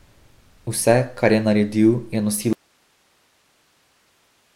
Vse, kar je naredil, je nosilo